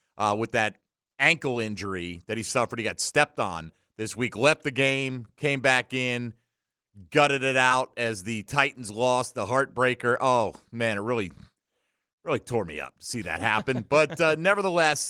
uh, with that ankle injury that he suffered. He got stepped on this week, left the game, came back in, gutted it out as the Titans lost the heartbreaker. Oh man, it really. Really tore me up to see that happen. but uh, nevertheless,